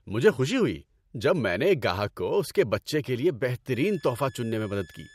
مجھے خوشی ہوئی جب میں نے ایک گاہک کو اس کے بچے کے لیے بہترین تحفہ چننے میں مدد کی۔